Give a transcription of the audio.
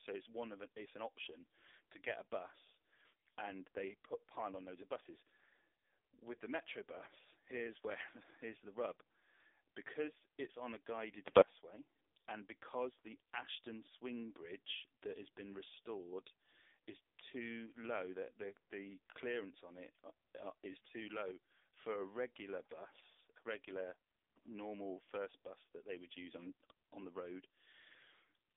so it's one of an, it's an option to get a bus, and they put pile on loads of buses. With the Metro bus, here's where here's the rub because it's on a guided busway and because the Ashton Swing Bridge that has been restored is too low, that the, the clearance on it uh, uh, is too low for a regular bus, a regular normal first bus that they would use on on the road,